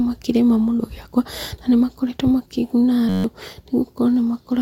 makĩrĩma mũno gĩakwa, na nĩmakoretwo makĩguna nĩgũkorwo nĩmakoragwo